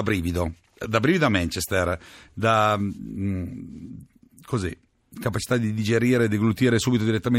brivido, da brivido a Manchester, da... Mh, mm, così capacità di digerire e deglutire subito direttamente